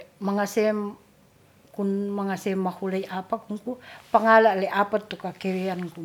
mangasem kun mangase mahulei apa kungku pangalale apa tu kakerean